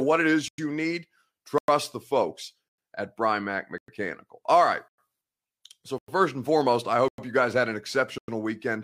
what it is you need, trust the folks at Brymak Mechanical. All right. So, first and foremost, I hope you guys had an exceptional weekend.